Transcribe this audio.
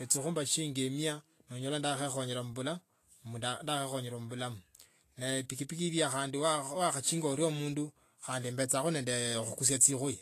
elfu kumi nomba ishirino nookodesia